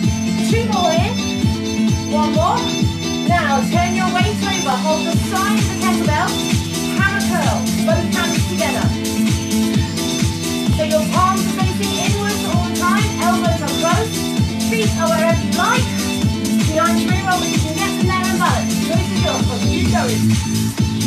or wherever you like. Behind three rollers, you can get them there and balance. Choice is yours, but keep going.